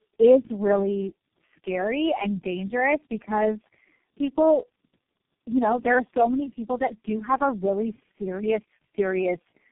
is really scary and dangerous because people you know there are so many people that do have a really serious serious